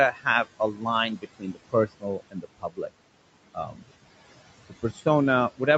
to have a line between the personal and the public. Um, the persona, whatever